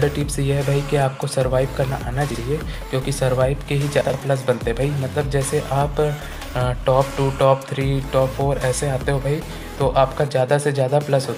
third tips ये है भाई कि आपको सर्वाइव करना आना चाहिए क्योंकि सर्वाइव के ही ज़्यादा प्लस बनते हैं भाई मतलब जैसे आप top two top three top four ऐसे आते हो भाई तो आपका ज़्यादा से ज़्यादा प्लस होता